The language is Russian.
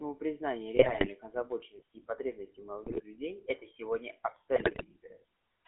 признание реальных озабоченностей и потребностей молодых людей — это сегодня абсолютный императив.